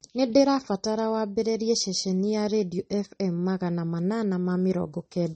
nĩ ndirabatara wambĩrĩrie ceceni ya rĩndiũ f.m. magana manana ma mĩrongo kenda